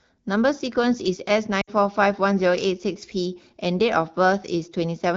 number sequence is S nine four five one zero eight six P and date of birth is twenty seven